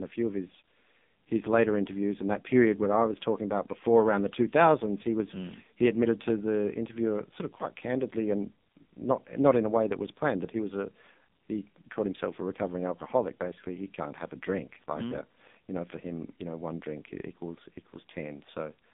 a few of his his later interviews and that period where I was talking about before around the 2000s, he was mm. he admitted to the interviewer sort of quite candidly and not not in a way that was planned that he was a he called himself a recovering alcoholic. Basically, he can't have a drink. Like, mm. a, you know, for him, you know, one drink equals equals ten. So